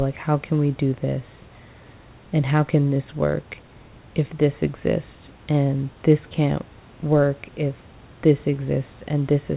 like, how can we do this? And how can this work if this exists? And this can't work if this exists and this is